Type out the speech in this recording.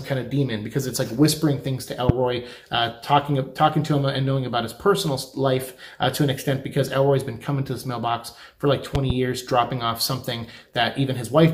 kind of demon because it's like whispering things to Elroy, uh, talking talking to him and knowing about his personal life uh, to an extent because Elroy's been coming to this mailbox for like 20 years dropping off something that even his wife